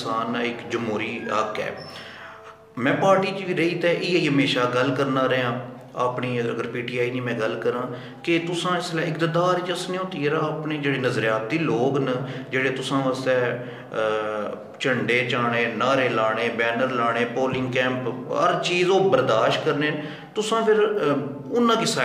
इंसान एक जमहूरी हक है मैं पार्टी च भी रही तो यही हमेशा गल करना रहा अपनी अगर पी टी आई नहीं मैं गल करा कि तुस इसलै इकतदार च तेरा अपने जेह्ड़े नजरियाती लोग न जेह्ड़े तुसा वास्तै झंडे चाने नारे लाने बैनर लाने पोलिंग कैंप हर चीज़ ओह् बर्दाश्त करने तुसा फिर उन्हें साइड